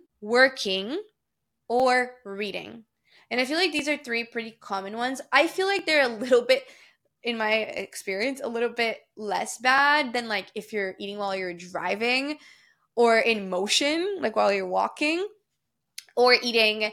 working, or reading. And I feel like these are three pretty common ones. I feel like they're a little bit, in my experience, a little bit less bad than like if you're eating while you're driving or in motion, like while you're walking or eating